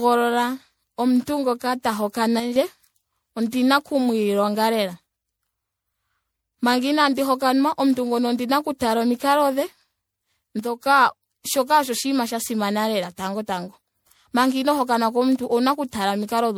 hogolola omuntu ngoka ta hokanandje ondina okumu ilonga lela. Manga inaandi hokanwa omuntu ngoka ondina okutala omikalo dhe. dhoka shoka osho oshinima sha simana lela tango tango. Manga ihoo hokanwa komuntu owuna okutala omikalo